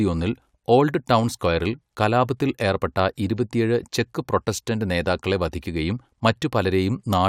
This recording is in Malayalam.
ഓൾഡ് ടൗൺ സ്ക്വയറിൽ കലാപത്തിൽ ഏർപ്പെട്ട ഇരുപത്തിയേഴ് ചെക്ക് പ്രൊട്ടസ്റ്റന്റ് നേതാക്കളെ വധിക്കുകയും മറ്റു പലരെയും